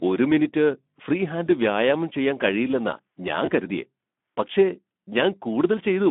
ഒരു minute free hand വ്യായാമം ചെയ്യാൻ കഴിയില്ലെന്നാ ഞാൻ കരുതിയേ, പക്ഷേ ഞാൻ കൂടുതൽ ചെയ്തു.